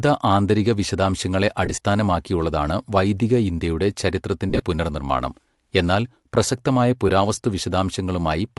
ആന്തരിക വിശദാംശങ്ങളെ അടിസ്ഥാനമാക്കിയുള്ളതാണ് വൈദിക ഇന്ത്യയുടെ ചരിത്രത്തിന്റെ പുനർനിർമ്മാണം, എന്നാൽ പ്രസക്തമായ പുരാവസ്തു വിശദാംശങ്ങളുമായി